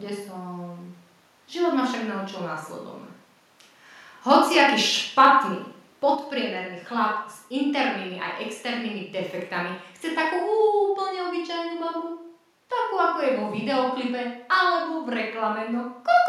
som. Život ma však naučil následovné. aký špatný, podpriemerný chlap s internými aj externými defektami chce takú úplne obyčajnú babu. Takú ako je vo videoklipe alebo v reklame, no